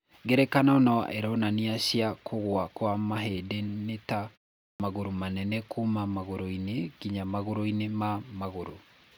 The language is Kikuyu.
Ngerekano na ironania cia kũgũa kwa mahĩndĩ nĩ ta magũrũ manene kuuma magũrũ-inĩ nginya magũrũ-inĩ ma magũrũ.